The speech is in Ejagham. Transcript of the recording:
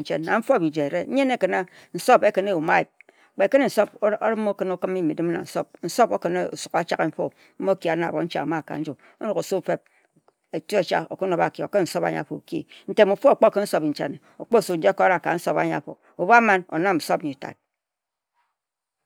ekin-na esuk kpe jen-jen, ekin-na esuk nfo biji erie, nsop ekina-eyoma-ayip.